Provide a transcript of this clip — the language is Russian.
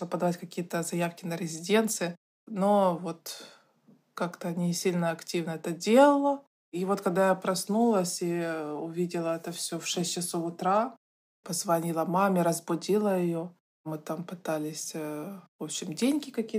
подавать какие-то заявки на резиденции. Но вот как-то не сильно активно это делала. И вот когда я проснулась и увидела это все в 6 часов утра, позвонила маме, разбудила ее. Мы там пытались, э, в общем, деньги какие-то